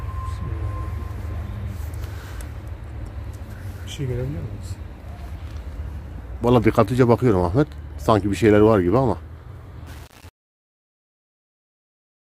Ama dikkatlice bakıyorum Ahmet. Sanki bir şeyler var gibi ama.